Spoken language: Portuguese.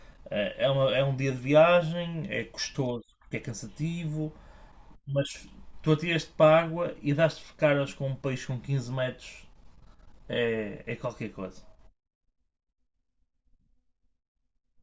é, é uma- é um dia de viagem, é custoso porque é cansativo, mas tu atiras-te para a água e dás-te caras com um peixe com quinze metros é, é qualquer coisa.